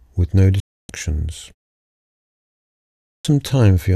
with no distractions. some time for your